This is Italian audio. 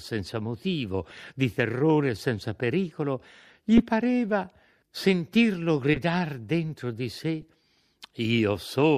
senza motivo, di terrore senza pericolo, gli pareva sentirlo gridar dentro di sé io sono